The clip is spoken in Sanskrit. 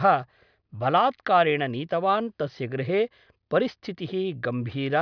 बलात्कारेण नीतवान् तस्य गृहे परिस्थितिः गम्भीरा